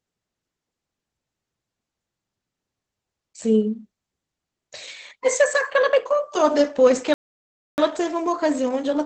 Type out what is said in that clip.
Sim. Mas você sabe que ela me contou depois que ela teve uma ocasião onde ela